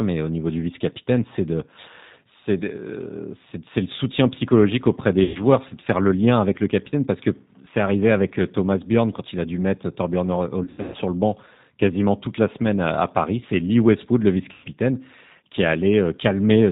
mais au niveau du vice-capitaine, c'est de c'est le soutien psychologique auprès des joueurs, c'est de faire le lien avec le capitaine, parce que c'est arrivé avec euh, Thomas Bjorn quand il a dû mettre Torbjörn Olsen sur le banc quasiment toute la semaine à Paris. C'est Lee Westwood, le vice-capitaine, qui allait euh, calmer euh,